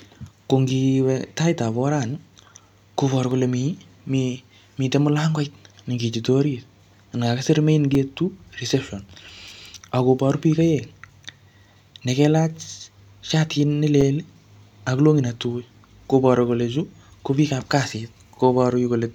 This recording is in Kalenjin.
Ko ngiwe taitab orani koparu kole mi, mite mulangoit nekechute orit ne kakisir main gate2 reception akobaru biik aeng ne kelach shatit nelel ak longit netui. Kobaru kole chu ko biikab kasit, kobaru kole yu